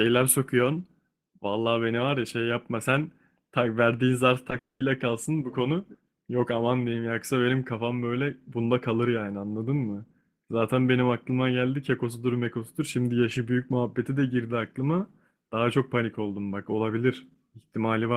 şeyler sokuyorsun. Vallahi beni var ya şey yapma sen tak verdiğin zar taktiğiyle kalsın bu konu. Yok aman diyeyim Yaksa benim kafam böyle bunda kalır yani anladın mı? Zaten benim aklıma geldi kekosudur mekosudur. Şimdi yaşı büyük muhabbeti de girdi aklıma. Daha çok panik oldum bak olabilir. ihtimali